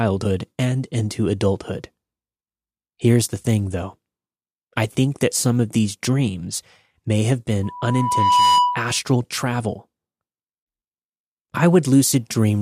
childhood and into adulthood. Here's the thing, though I think that some of these dreams may have been unintentional astral travel I would lucid dream